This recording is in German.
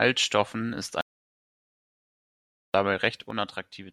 Altstoffen ist eine dabei recht unattraktive